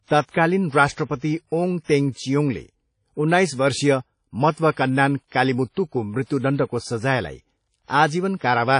तत्कालीन राष्ट्रपति Ong Teng चियोङले उन्नाइस वर्षीय मतवकन्नान कालिमुत्तूको मृत्युदण्डको सजायलाई आजीवन कारावासमा